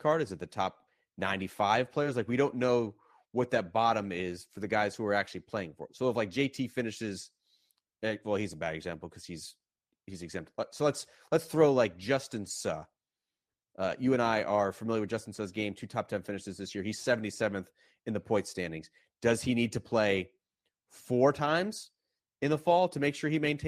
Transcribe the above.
card? Is it the top 95 players? Like we don't know what that bottom is for the guys who are actually playing for it. So if like JT finishes eh, well, he's a bad example because he's he's exempt. So let's let's throw like Justin Suh uh, you and I are familiar with Justin Suh's game, two top 10 finishes this year. He's 77th in the point standings. Does he need to play four times in the fall to make sure he maintains